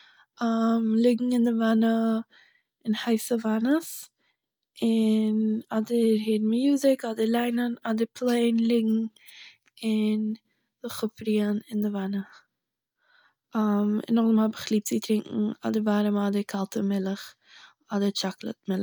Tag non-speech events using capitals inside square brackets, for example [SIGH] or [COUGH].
[HESITATION] ליגן אין די וואנע, אין הייסע וואנעס, און אדער הערן מיוזיק אדער ליינען אדער פלעין ליגן און זיך אפרוהען אין די וואנע. [HESITATION] נאכדעם האב איך ליב צו טרינקען אדער ווארעמע אדער קאלטע מילעך אדער טשאקלאד